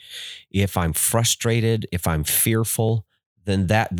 If I'm frustrated, if I'm fearful, then that